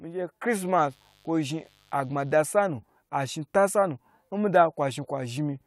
gye chrisimas kwo zhi agbmada san nu kwo zhi ashinta sanu in mida kwo zhi kwo zhimi,